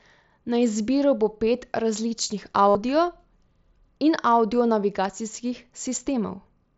Na izbiro bo pet različnih audio in audio navigacijskih sistemov.